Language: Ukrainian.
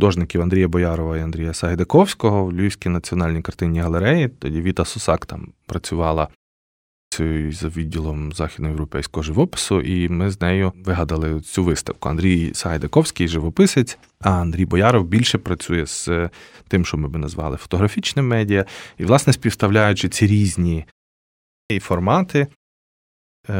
художників Андрія Боярова і Андрія Сагайдаковського в Львівській національній картинній галереї. Тоді Віта Сусак там працювала дослідницею за відділом західноєвропейського живопису, і ми з нею вигадали цю виставку. Андрій Сагайдаковський живописець, а Андрій Бояров більше працює з е, тим, що ми би назвали фотографічним медіа, і, власне, співставляючи ці різні і формати е,